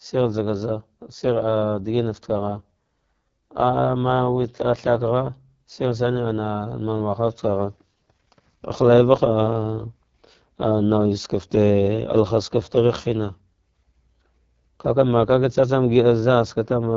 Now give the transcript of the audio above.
shir zaka za shi digma fate kagha ah we thaugha shi sana ana manwahal fata kagha ah hayafahe vnujate tsaka fate lahatsa hina kavamh gida zah zaltsaka ka ka